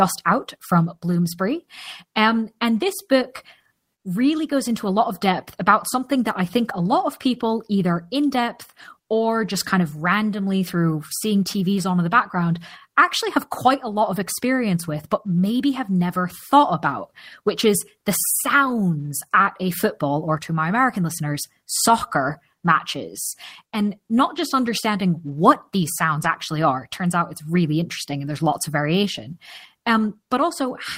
just out from Bloomsbury. Um, and this book really goes into a lot of depth about something that I think a lot of people, either in depth or just kind of randomly through seeing TVs on in the background, actually have quite a lot of experience with, but maybe have never thought about, which is the sounds at a football, or to my American listeners, soccer matches. And not just understanding what these sounds actually are, turns out it's really interesting and there's lots of variation. Um, but also